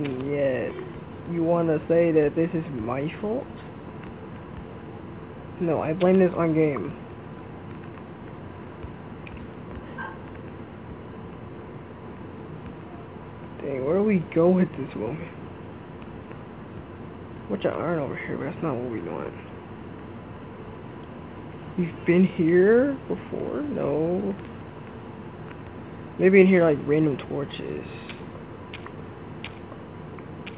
yet, you want to say that this is my fault? No, I blame this on game. Dang, where do we go with this woman? Bunch of iron over here, but that's not what we want. We've been here before? No. Maybe in here like random torches.